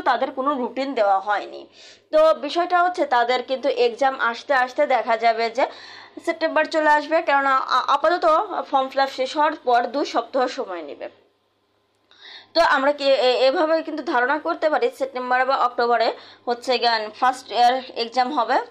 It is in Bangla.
তাদের কোনো রুটিন দেওয়া হয়নি তো বিষয়টা হচ্ছে তাদের কিন্তু এক্সাম আসতে আসতে দেখা যাবে যে সেপ্টেম্বর চলে আসবে কেননা আপাতত ফর্ম ফিল আপ শেষ হওয়ার পর দু সপ্তাহ সময় নেবে তো আমরা কি এভাবে কিন্তু ধারণা করতে পারি সেপ্টেম্বর বা অক্টোবরে হচ্ছে গান ফার্স্ট ইয়ার এক্সাম হবে